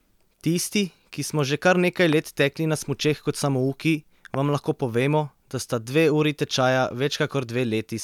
Tisti, ki smo že kar nekaj let tekli na smučeh kot samouki, vam lahko povemo, da sta dve uri tečaja več kakor dve leti